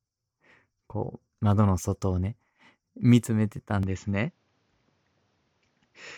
こう、窓の外をね、見つめてたんですね。